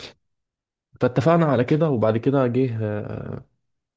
فاتفقنا على كده وبعد كده جه آه،